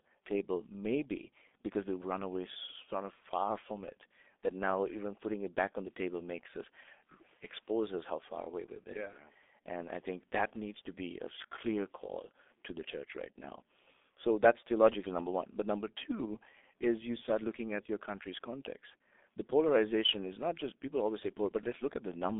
table, maybe because we've run away sort of far from it. That now even putting it back on the table makes us exposes how far away we've been. Yeah. And I think that needs to be a clear call to the church right now. So that's theologically number one. But number two is you start looking at your country's context. The polarization is not just people always say poor. but let's look at the